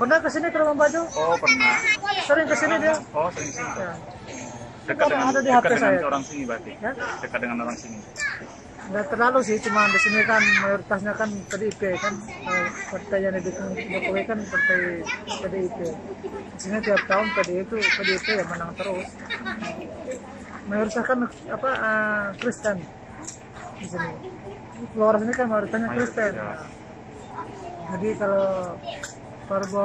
Pernah kesini ke rumah Baju? Oh, pernah. Sering kesini dia? Oh, sering kesini. Ya dekat dengan, ada di HP dengan saya. orang sini berarti ya? dekat dengan orang sini nggak terlalu sih cuma di sini kan mayoritasnya kan PDIP kan eh, partai yang didukung Jokowi kan partai PDIP di sini tiap tahun PDIP itu PDIP ya menang terus mayoritas kan apa uh, Kristen di sini luar sini kan mayoritasnya Kristen ya. jadi kalau Prabowo